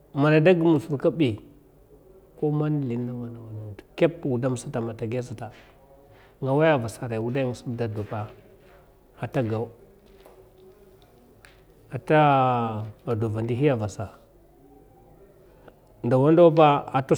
manada gi mutsur kabi koman sldin nawa nawa kup gudam man ta giya sata nga waya a vasa aria wudai ngasa da deppa ata deva a ndihi a vasa ndawa, ndawba a ata